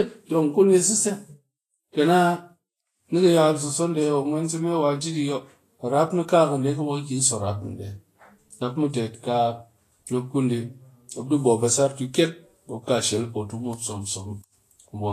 tong kuni sese rap ni kakani ni kɨ yakal sobiso de mwense me rap ni kaka de̱'a kɨ ba kɨ so rap ni di, tap mɨ tet ka mop ku mop dɨ bwap sar tu keke mop son muw mu vwang